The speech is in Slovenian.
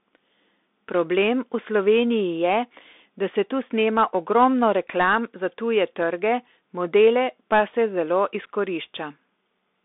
Problem v Sloveniji je, da se tu snema ogromno reklam za tuje trge, modele pa se zelo izkorišča.